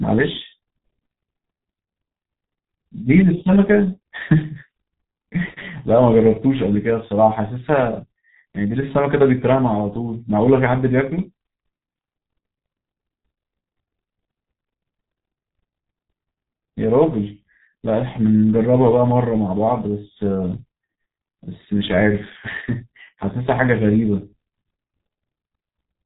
معلش ديل السمكة لا ما جربتوش قبل كده بصراحة حاسسها يعني ديل السمكة ده بيترمى على طول معقولة في حد بياكله يا راجل لا احنا نجربها بقى مرة مع بعض بس بس مش عارف حاسسها حاجة غريبة